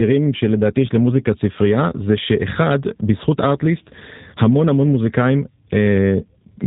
אדירים שלדעתי יש למוזיקת ספרייה, זה שאחד, בזכות ארטליסט, המון המון מוזיקאים אה,